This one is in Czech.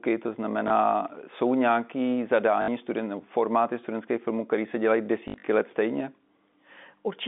to znamená, jsou nějaké zadání, student, formáty studentských filmů, které se dělají desítky let stejně?